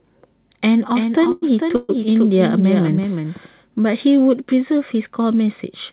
and often he took in their amendments but he would preserve his core message